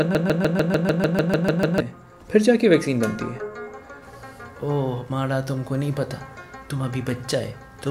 जानना हैं फिर जाके वैक्सीन बनती है ओह माड़ा तुमको नहीं पता तुम अभी बच्चा है तुम